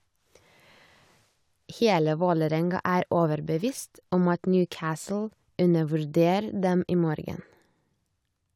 Hele Vålerenga er overbevist om at Newcastle undervurder dem i morgen.